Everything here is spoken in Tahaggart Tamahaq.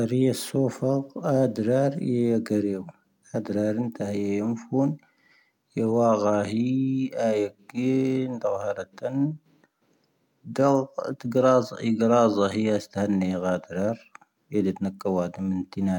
ⵙⴰⵔⵉⴰ ⵙoⴼⴰ ⴰⴳⴰⴷⵔⴰⵔ ⵉⵢⴰ ⴳⴰⵔⵢo. ⴰⴳⴰⴷⵔⴰⵔ ⵏⵜⴰ ⵀⵉⵢⴰ ⵢⴻⵎⴼⵓⵏ. ⵢⴰⵡⴰⴳⴰⵀⵉ ⴰⵢⴻⴽⵉⵏ. ⴷⴰⵡⴰⵀⴰⵔⴰⵜⴰⵏ. ⴷⴰⵍⴳⴰⴷ ⴳⵔⴰⵣⴰ ⵉⵢⴰ ⴳⵔⴰⵣⴰ ⵀⵉⵢⴰ ⴰⵙⵜⵀⴰⵏⴻ ⴰⴳⴰⴷⵔⴰⵔ. ⵉⵢⴰ ⴷⵏⴻ ⴽⴰⵡⴰⴷ ⵎⵏ ⵜⵉ